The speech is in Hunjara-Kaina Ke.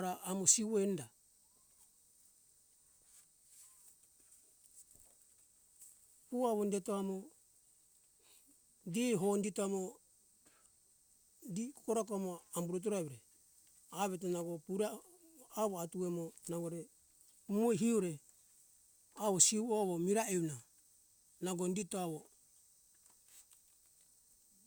bara amo siwo enda pua wundeto amo di hondi tamo di kora kamoa amburu tora evire avete nango pura awo atu emo nangore umo hiure awo siwo awo mira evina nango indito awo